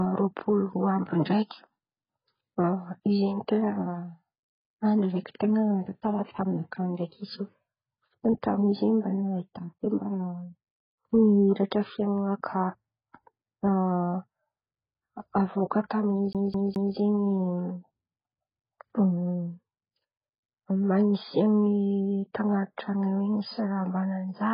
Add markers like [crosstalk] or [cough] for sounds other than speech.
rôpolo roa amby ndraiky io zen̈y ten̈a andro raiky ten̈a nan̈ano-tantara taminakà ndraiky izy io fôtiny taminio zen̈y mba nahitako hoe nihiratra fiainan̈anakà. [hesitation] Avy eo kà tamin'io zen̈y [hesitation] anisan̈y tan̈aty tran̈onay nisy raha mba nanjary